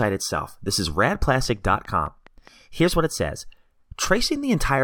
itself, this is radplastic.com. Here's what it says tracing the entire